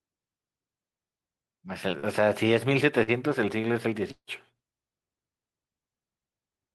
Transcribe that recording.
Es el- o sea, si es 1700, el siglo es el 18.